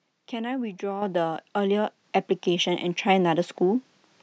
can I withdraw the earlier application and try another school